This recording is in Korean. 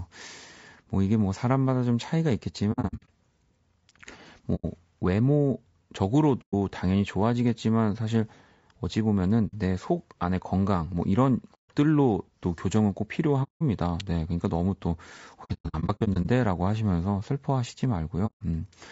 뭐 이게 뭐 사람마다 좀 차이가 있겠지만, 뭐 외모적으로도 당연히 좋아지겠지만 사실 어찌 보면은 내 속 안의 건강 뭐 이런 것들로 또 교정은 꼭 필요한 겁니다. 네, 그러니까 너무 또 그게 난안 바뀌었는데라고 하시면서 슬퍼하시지 말고요. 음.